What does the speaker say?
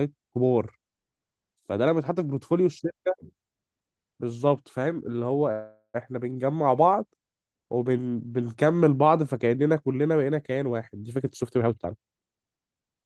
كبار فده لما يتحط في بورتفوليو الشركه بالظبط فاهم اللي هو احنا بنجمع بعض وبنكمل بعض فكاننا كلنا بقينا كيان واحد دي فكره السوفت وير هاوس بتاعنا